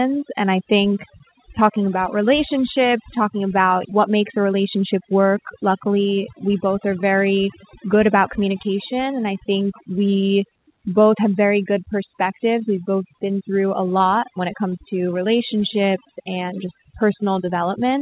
And I think talking about relationships, talking about what makes a relationship work. Luckily, we both are very good about communication. And I think we both have very good perspectives. We've both been through a lot when it comes to relationships and just personal development.